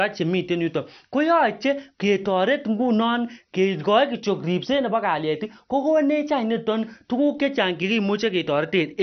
chemiten yutok, koyoche ketoret ingunon kigoi kityok ripset nebo kalyet kokonechany niton tuguk che chang chekimuchi ketoroten